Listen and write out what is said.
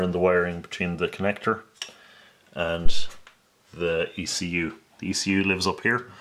in the wiring between the connector and the ECU. The ECU lives up here